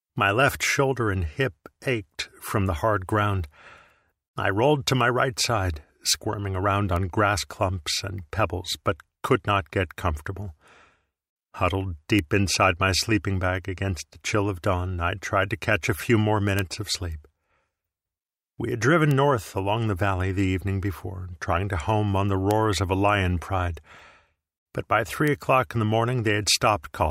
My left shoulder and hip ached from the hard ground. I rolled to my right side, squirming around on grass clumps and pebbles, but could not get comfortable. Huddled deep inside my sleeping bag against the chill of dawn, I tried to catch a few more minutes of sleep. We had driven north along the valley the evening before, trying to home on the roars of a lion pride, but by three o'clock in the morning they had stopped